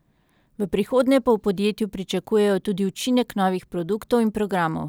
V prihodnje pa v podjetju pričakujejo tudi učinek novih produktov in programov.